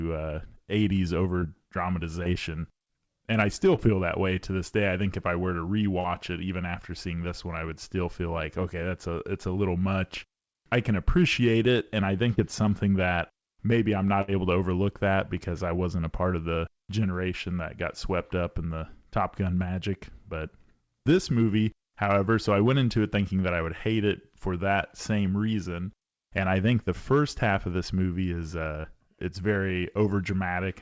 uh, 80s over dramatization. And I still feel that way to this day. I think if I were to rewatch it, even after seeing this one, I would still feel like, okay, that's a it's a little much. I can appreciate it, and I think it's something that maybe I'm not able to overlook that because I wasn't a part of the generation that got swept up in the Top Gun magic. But this movie However, so I went into it thinking that I would hate it for that same reason. And I think the first half of this movie is uh it's very over dramatic